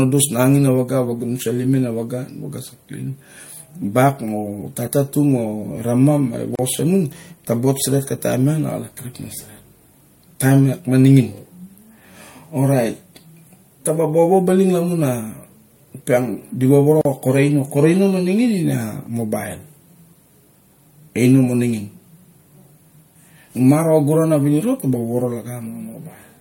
limen a waga. sa klin bak o tala tung o raman, o was a nung taba ot steret ka taim miang naxalap kirip sa redi. Taim iak manigi orait taba bobo baling lamun a apiang di vovoro xa koraino koraino mo ningin ine a mobile. A inom monoxin. Numaraun agura na vaniro ta ba vovoro lagamoxa mobile.